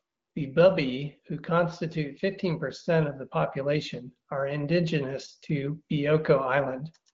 The Bubi, who constitute fifteen percent of the population, are indigenous to Bioko Island.